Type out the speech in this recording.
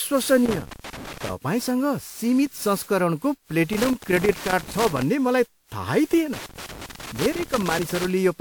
अविश्वसनीय! तपाईँसँग सीमित संस्करणको प्लेटिनम क्रेडिट कार्ड छ भन्ने मलाई थाहै थिएन। धेरै कम मानिसहरूले यो